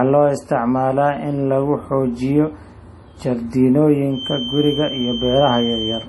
loo isticmaalaa in lagu xoojiyo jardiinooyinka guriga iyo beeraha yaryar.